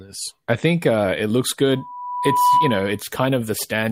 this? I think uh, it looks good. It's you know, it's kind of the standard